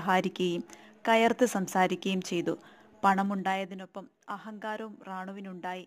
ശഹാരിക്കുകയും കയർത്ത് സംസാരിക്കുകയും ചെയ്തു പണമുണ്ടായതിനൊപ്പം അഹങ്കാരവും റാണുവിനുണ്ടായി